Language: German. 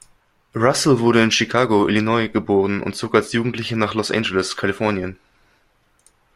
Russell wurde in Chicago, Illinois geboren und zog als Jugendliche nach Los Angeles, Kalifornien.